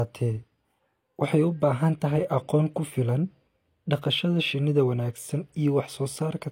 ahaatee, waxay u baahan tahay aqoon ku filan, dhaqashada shinida wanaagsan iyo wax soo saarka